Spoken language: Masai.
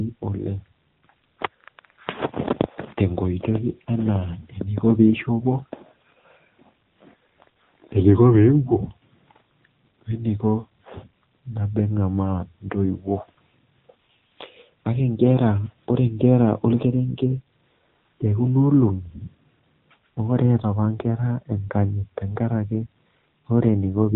oleng te nkoitoi anaa eneiko peishopo, eneiko peewuon, oneiko naa peng'amaa intowuo kake ore inkera olkerenke ekuna olong'i neata apa inkera inkanyit tengaraki, ore eneiko